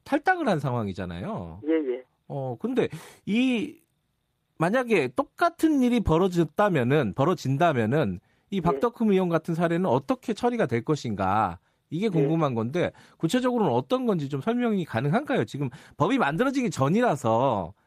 탈당을 한 상황이잖아요. 예, 예. 어, 근데 이 만약에 똑같은 일이 벌어졌다면은 벌어진다면은 이 박덕흠 예. 의원 같은 사례는 어떻게 처리가 될 것인가? 이게 궁금한 예. 건데 구체적으로는 어떤 건지 좀 설명이 가능한가요? 지금 법이 만들어지기 전이라서